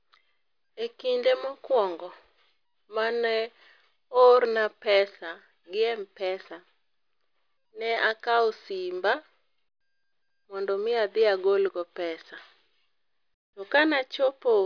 E kinde mokuongo mane oorna pesa gi Mpesa, ne akaw simba mondo adhi agol go pesa, to kane achopo